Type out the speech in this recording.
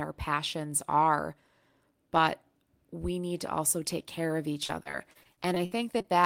our passions are. But we need to also take care of each other. And I think that that